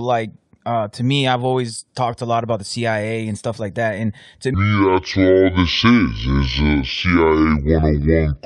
like uh, to me, I've always talked a lot about the CIA and stuff like that. And to me, that's what all this is, is a CIA 101